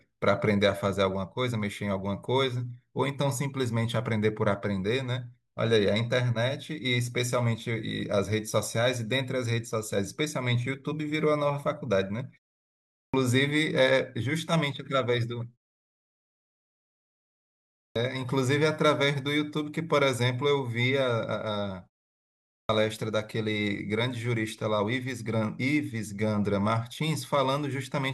para aprender a fazer alguma coisa, mexer em alguma coisa, ou então simplesmente aprender por aprender, né? Olha aí, a internet e especialmente e as redes sociais, e dentre as redes sociais, especialmente o YouTube, virou a nova faculdade, né? Inclusive, é justamente através do, é, é, inclusive através do YouTube, que, por exemplo, eu vi a, a- a- palestra daquele grande jurista lá, o Ives, Gran- Ives Gandra Martins, falando justamente